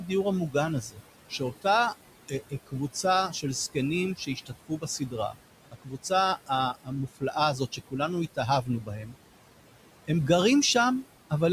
הדיור המוגן הזה, שאותה אה, אה קבוצה של זקנים שהשתתפו בסדרה, הקבוצה המופלאה הזאת שכולנו התאהבנו בהם, הם גרים שם, אבל